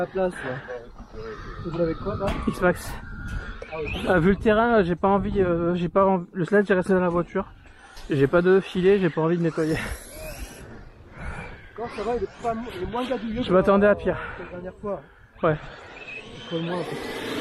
place là. Vous avez quoi là X-Max. Euh, vu le terrain, euh, j'ai pas envie, euh, j'ai pas envie... le sled, j'ai resté dans la voiture. J'ai pas de filet, j'ai pas envie de nettoyer. Quand ça va, Je m'attendais à pire. La dernière fois. Ouais moi. En